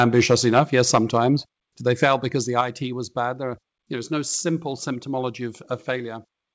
ambitious enough? Yes, sometimes. Did they fail because the IT was bad? There, are, you know, there's no simple symptomology of, of failure.